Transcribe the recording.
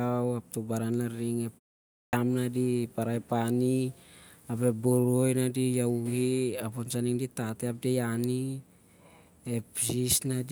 ap toh baran larning. ep piam nah di parai pani, ap ep boroi nah di iahwuhi ap on saning di- tati, ap ep sis na